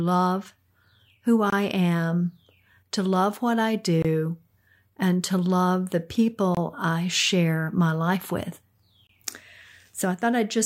love who I am, to love what I do, and to love the people I share my life with. So I thought I'd just